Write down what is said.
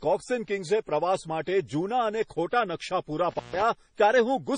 Cox and કિંગ્સે પ્રવાસ માટે જૂના અને ખોટા નકશા પૂરા પાડ્યા, ત્યારે હું